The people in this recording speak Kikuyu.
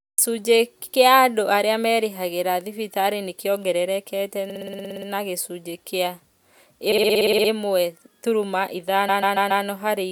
Gĩcunjĩ kĩa andũ arĩa merĩhagĩra thibitarĩ nĩkĩongererekete na gĩcunjĩ kĩa ĩmwe turuma ithano harĩ